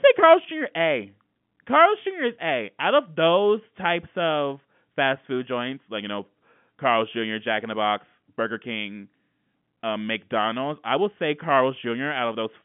say Carl's Jr. A. Carl's Jr. is A. Out of those types of fast food joints, like you know, Carl's Jr., Jack in the Box, Burger King, um, McDonald's. I will say Carl's Jr. out of those